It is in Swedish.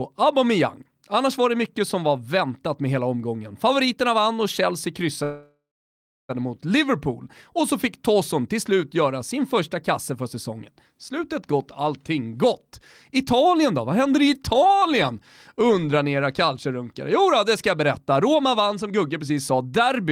på Aubameyang. Annars var det mycket som var väntat med hela omgången. Favoriterna vann och Chelsea kryssade mot Liverpool. Och så fick Tosson till slut göra sin första kasse för säsongen. Slutet gott, allting gott. Italien då? Vad händer i Italien? Undrar ni era kalsjerunkare. Jo då, det ska jag berätta. Roma vann, som Gugge precis sa, derbyt